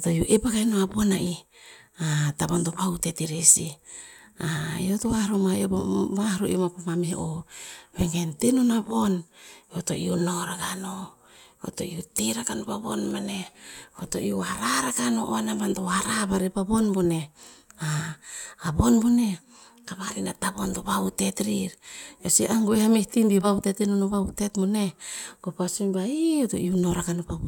to uh oep ina von a i ata von to vahutet arer sih. eo to haroma pa meh o, vengen tehnon a von eo to iuh noh rakah no. Eo to iuh teh rakah no pa von boneh, eo to iuh hara rakah no o anaban to hara ava rer po von boneh. A von boneh, kavar ina tavon to va hutet arer. Eo sih angwe sih a meh ti be va hutet inon ova utet ino va utet boneh. Ko pa sue ba, "ii, eo to iuh noh rakah po